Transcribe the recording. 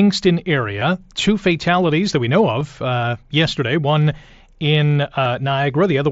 Kingston area. Two fatalities that we know of uh, yesterday. One in Niagara, the other